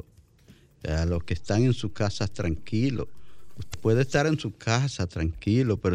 a los que están en sus casas tranquilos. Usted puede estar en su casa tranquilo, pero